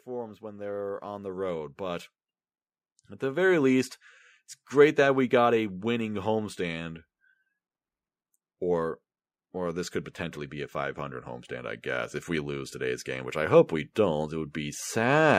performs when they're on the road. But at the very least, it's great that we got a winning homestand. Or or this could potentially be a 500 homestand, I guess, if we lose today's game, which I hope we don't. It would be sad